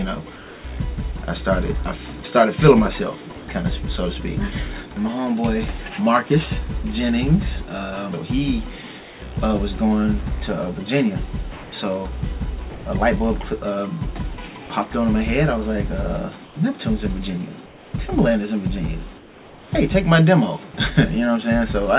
know, I started, I started feeling myself, kind of, so to speak. My homeboy, Marcus Jennings, uh, he uh, was going to uh, Virginia. So a light bulb uh, popped on in my head. I was like, uh, Neptunes in Virginia. Timbaland is in Virginia. Hey, take my demo. you know what I'm saying? So I